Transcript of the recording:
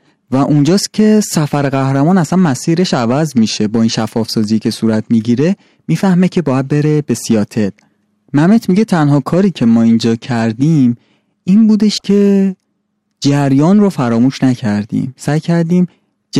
و اونجاست که سفر قهرمان اصلا مسیرش عوض میشه با این شفاف که صورت میگیره میفهمه که باید بره به سیاتل ممت میگه تنها کاری که ما اینجا کردیم این بودش که جریان رو فراموش نکردیم سعی کردیم